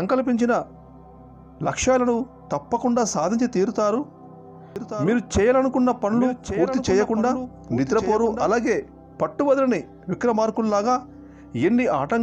సంకల్పించిన లక్ష్యాలను తప్పకుండా సాధించి తీరుతారు మీరు చేయాలనుకున్న పనులు పూర్తి చేయకుండా నిద్రపోరు అలాగే పట్టువదలని విక్రమార్కుల్లాగా ఎన్ని ఆటంకాలు